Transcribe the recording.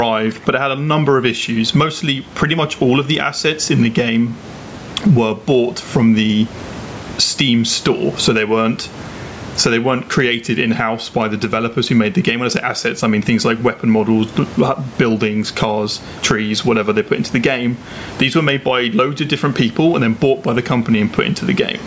arrive, but it had a number of issues. Mostly, pretty much all of the assets in the game were bought from the Steam store, so they weren't so they weren't created in house by the developers who made the game. When I say assets, I mean things like weapon models, buildings, cars, trees, whatever they put into the game. These were made by loads of different people and then bought by the company and put into the game.